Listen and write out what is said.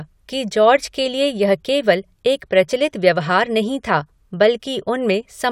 कि जॉर्ज के लिए यह केवल एक प्रचलित व्यवहार नहीं था, बल्कि उनमें